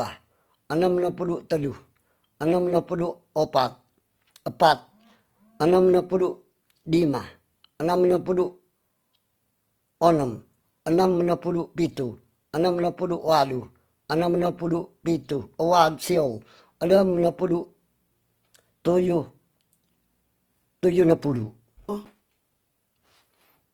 anam napudo tedu anam napudo epat epat anam napedu dima anam napedu onom anam napedu pitu anam napedu wadu anam nepedu pitu owaitsiou enem nepedut toyo-toyo nepudu o